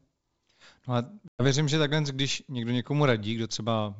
No a věřím, že takhle, když někdo někomu radí, kdo třeba